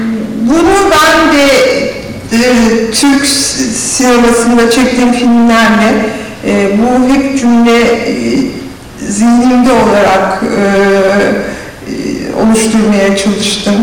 bunu ben de e, Türk sinemasında çektiğim filmlerle e, bu hep cümle zihnimde olarak oluşturmaya çalıştım,